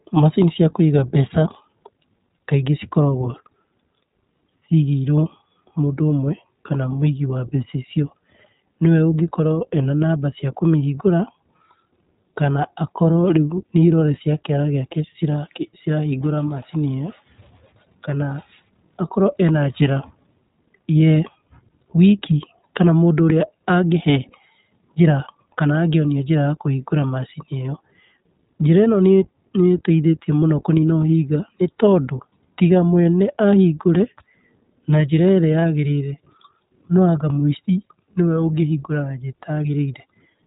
Macini cia kũiga mbeca, kaingĩ cikoragwo cigĩirwo mũndũ ũmwe, kana mũigi wa mbeca icio nĩwe ũngĩkorwo ena namba cia kũmĩhingũra, kana akorwo nĩ irore ciake cirahingũra macini ĩyo, kana akorwo ena njĩra ye wiki, kana mũndũ ũrĩa angĩhe njĩra kana angĩonia njĩra ya kũhingũra macini ĩyo. Njĩra ĩno nĩ ĩteithĩtie mũno kũnina ũhinga nĩ tondũ, tiga mwene ahingũre na njĩra ĩrĩa yagĩrĩire, no anga mũici nĩwe ũngĩhingũra na njĩra ĩtagĩrĩire.